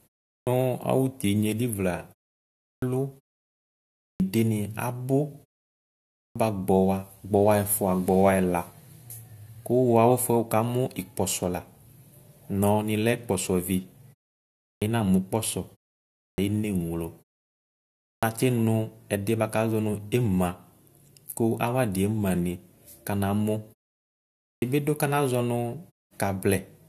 Nʋ awʋ tinyeli vla ilʋ nidi ni abʋ aba gbɔwa gbɔwa ɛƒʋa gbɔwa ɛla kʋ wʋ awʋfuɛ kʋ wʋkamʋ ikpɔsɔ la nɔ nilɛ kpɔ sɔvi neyi namʋ ikpɔsɔ nayi neŋfo kʋ natsi nʋ ɛdiɛ bvakʋ azɔ ñʋ ema kʋ awadi emani kana mʋ ɛdibi dʋ kanazɔ nʋ kablɛ